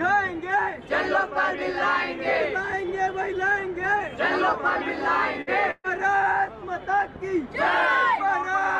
लाएंगे भाई लाएंगे लाएंगे भारत माता की भारत